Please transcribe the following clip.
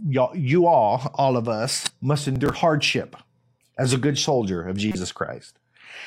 y'all, you all, all of us, must endure hardship as a good soldier of Jesus Christ.